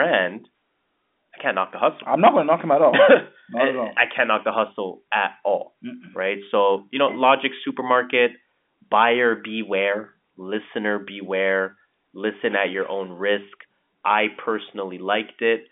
brand – I can't knock the hustle. I'm not going to knock him at all. Not at all. I can't knock the hustle at all, Mm-mm. right? So, you know, Logic Supermarket, buyer beware, listener beware, listen at your own risk. I personally liked it,